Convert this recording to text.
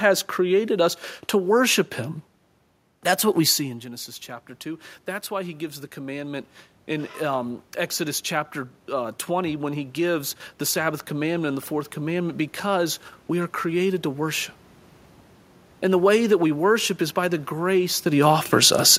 has created us to worship Him. That's what we see in Genesis chapter 2. That's why He gives the commandment in um, Exodus chapter uh, 20 when he gives the Sabbath commandment and the fourth commandment because we are created to worship. And the way that we worship is by the grace that he offers us